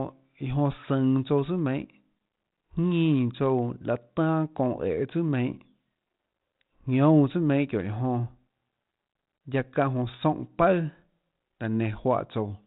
iã jonã sønå tsouã tsùà meinhâ jñínã tsouã laê tanâ çounã æhê tsùà meinhâ jñoúnâ tsùà meinhà çióhå iã jonã guiaâ çáhã jonã soúnhã paøà laã nenã juáhã tsouã